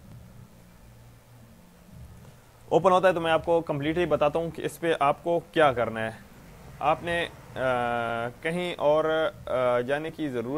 open होता है तो मैं आपको कम्प्लीटली बताता हूँ कि इस पर आपको क्या करना है आपने आ, कहीं और आ, जाने की ज़रूरत